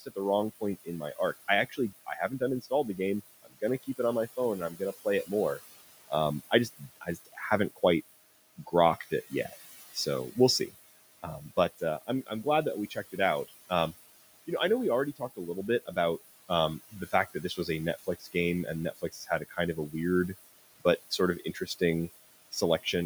at the wrong point in my arc. I actually I haven't uninstalled the game. I'm going to keep it on my phone and I'm going to play it more. Um I just I just haven't quite grokked it yet. So, we'll see. Um, but uh, I'm I'm glad that we checked it out. Um, you know, I know we already talked a little bit about um, the fact that this was a Netflix game, and Netflix has had a kind of a weird but sort of interesting selection